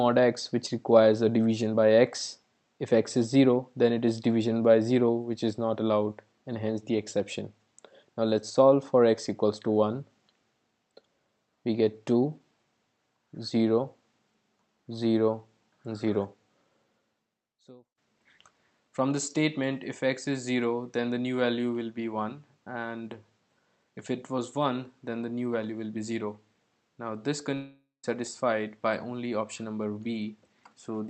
mod x which requires a division by x if x is 0 then it is division by 0 which is not allowed and hence the exception now let's solve for x equals to 1 we get 2 0 0 and 0 so from this statement, if x is 0, then the new value will be 1. And if it was 1, then the new value will be 0. Now this condition satisfied by only option number B. So the